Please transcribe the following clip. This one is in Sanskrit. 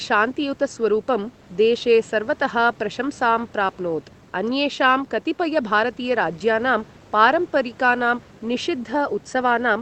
शान्तियुतस्वरूपं देशे सर्वतः प्रशंसां प्राप्नोत्, अन्येषां कतिपय भारतीय राज्यानां पारम्परिकानां निषिद्ध उत्सवानां